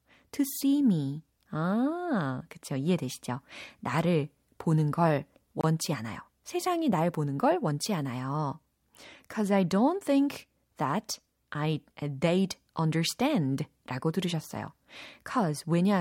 to see me. 아, 그쵸. 이해되시죠? 나를 보는 걸 원치 않아요. 세상이 날 보는 걸 원치 않아요. Cause I don't think that I, they'd understand 라고 들으셨어요. Cause 왜냐하면